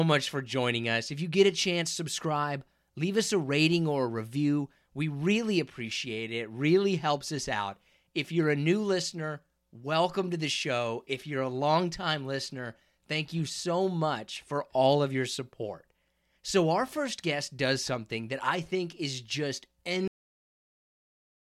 much for joining us. If you get a chance, subscribe, leave us a rating or a review. We really appreciate it. It really helps us out. If you're a new listener, welcome to the show. If you're a long-time listener, thank you so much for all of your support. So, our first guest does something that I think is just endlessly